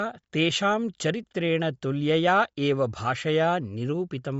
तेषां चरित्रेण तुल्यया एव भाषया निरूपितं